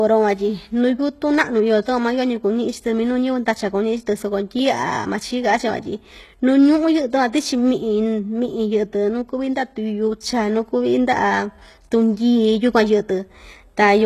toro van tyi nuu yutun naꞌnu iyo‑tɨ van mayoo‑ñi kuu ñiꞌi chii‑tɨ minuu ñiyɨvɨ ndachan kuu ñiꞌi chii‑tɨ soko tyiyaꞌa machii kaꞌan chi van tyi nuu ñuꞌu yɨꞌɨ tɨ van tichi miꞌin yɨꞌɨ‑tɨ nuu kuvi ndaꞌa tuyucha nuu kuvi ndyaꞌa tundyii yukuan yɨꞌɨ‑tɨ ta